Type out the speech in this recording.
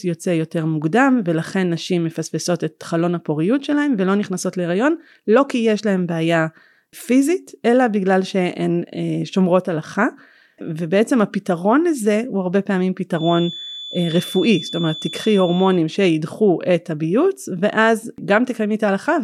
יוצא יותר מוקדם ולכן נשים מפספסות את חלון הפוריות שלהם ולא נכנסות להיריון לא כי יש להם בעיה פיזית אלא בגלל שהן שומרות הלכה ובעצם הפתרון לזה הוא הרבה פעמים פתרון אה, רפואי, זאת אומרת תיקחי הורמונים שידחו את הביוץ ואז גם תקיימי את ההלכה